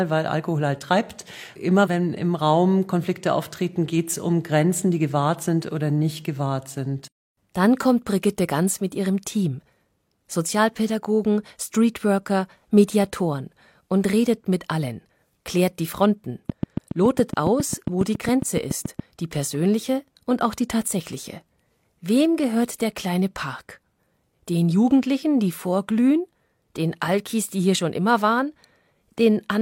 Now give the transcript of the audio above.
weil Alkohol halt treibt. Immer wenn im Raum Konflikte auftreten, geht es um Grenzen, die gewahrt sind oder nicht gewahrt sind. Dann kommt Brigitte Ganz mit ihrem Team. Sozialpädagogen, Streetworker, Mediatoren und redet mit allen, klärt die Fronten, lotet aus, wo die Grenze ist, die persönliche und auch die tatsächliche. Wem gehört der kleine Park? Den Jugendlichen, die vorglühen? Den Alkis, die hier schon immer waren? Den